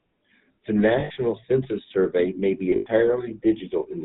The national census survey may be entirely digital in the